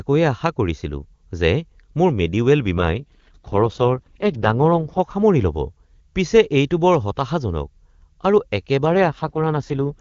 সঁচাকৈয়ে আশা কৰিছিলো যে মোৰ মেডিৱেল বীমাই খৰচৰ এক ডাঙৰ অংশক সামৰি ল'ব। পিছে এইটো বৰ হতাশাজনক আৰু একেবাৰে আশা কৰা নাছিলো